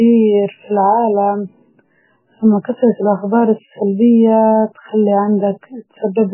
دراية بالعالم اللي قدامنا، وإيش جاعد يصير فيه، لكن لازم نكونو حذرين من